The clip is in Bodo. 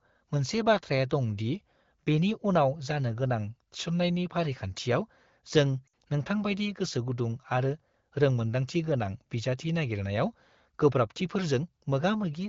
मोनसे बाथ्राया दं दि बेनि उनाव जानो-गोनां थिसननायनि फारिखान्थियाव जों नोंथांबायदि गोसोगुदुं आरो रोंमोनदांथि गोनां बिजाथि नागिरनायाव गोब्राबथिफोरजों मोगा-मोगि